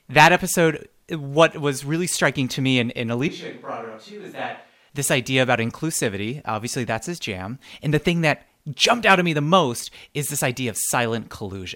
that episode what was really striking to me and, and alycia brought it up too is that this idea about inclusivity. Obviously, that's his jam. And the thing that jumped out at me the most is this idea of silent collusion.